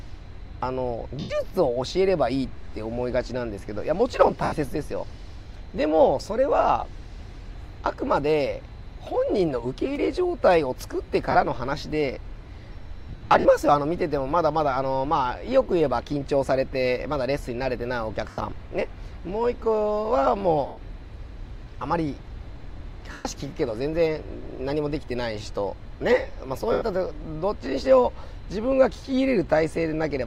あの技術を教えればいいって思いがちなんですけどいやもちろん大切ですよでもそれはあくまで本人の受け入れ状態を作ってからの話でありますよあの見ててもまだまだあの、まあ、よく言えば緊張されてまだレッスンに慣れてないお客さんねもう一個はもうあまり話聞くけど全然何もできてない人ね、まあ、そうたどっちにしも自分が聞き入れる体制でなけれ